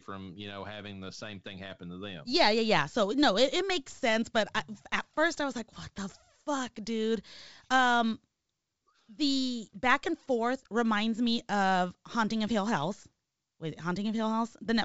from you know having the same thing happen to them. Yeah, yeah, yeah. So no, it, it makes sense, but I, at first I was like, what the fuck, dude? Um, the back and forth reminds me of Haunting of Hill House. Wait, Haunting of Hill House, the